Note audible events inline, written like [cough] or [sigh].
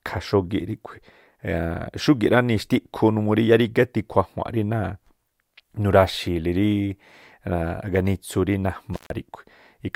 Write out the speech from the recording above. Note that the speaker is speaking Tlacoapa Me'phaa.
xógíꞌ ríꞌkhui̱ [hesitation] xúgi̱ꞌ rá nixtiꞌkhuu numuu rí yáá rígá tikhu a̱jua̱nꞌ rí náa̱ nuraxii̱li ríí ganitsu rí najma̱a̱ ríꞌkhui̱, ikhaa